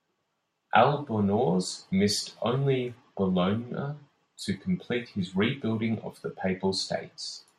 Albornoz missed only Bologna to complete his rebuilding of the Papal States.